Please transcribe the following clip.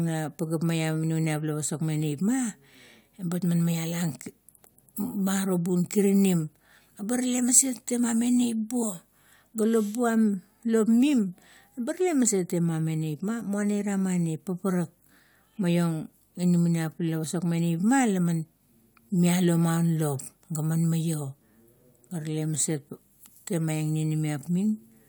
na pagap maian mila pasokmeng neipma, bet man maialang maro bun kirinim, gaba rale maset betmeng neip buo. Lop buam, lop mim ba rale maset betmeng neipma, muana ira mani? Paparak maiong inamaniap mila pasokmeng neipma. Laman mialo maun lop, gaman maio, ga tale maset ninimiap ming,